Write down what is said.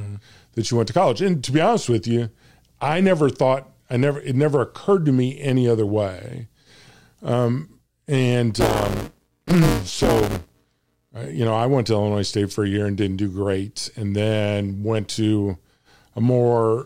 mm-hmm. that you went to college. And to be honest with you, I never thought I never it never occurred to me any other way. Um, and um, so, uh, you know, I went to Illinois State for a year and didn't do great, and then went to a more